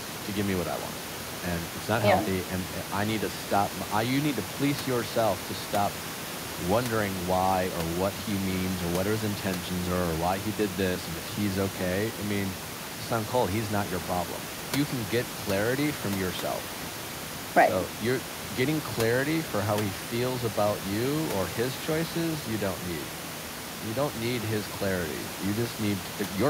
to give me what I want. And it's not healthy. Yeah. And I need to stop. I, you need to police yourself to stop wondering why or what he means or what his intentions are or why he did this and if he's okay. I mean, sound cold? he's not your problem you can get clarity from yourself. Right. So you're getting clarity for how he feels about you or his choices, you don't need. You don't need his clarity. You just need to, your